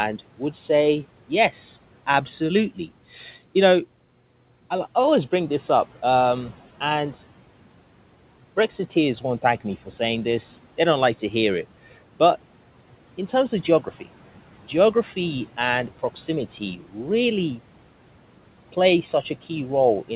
hand, would say yes, absolutely. You know, I always bring this up, um, and Brexiteers won't thank me for saying this. They don't like to hear it. But in terms of geography, geography and proximity really play such a key role in